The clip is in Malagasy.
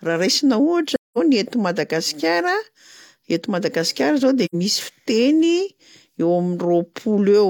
Raha raisina ohatra ny eto Madagasikara, eto Madagasikara zao de misy fiteny eo am'roapolo eo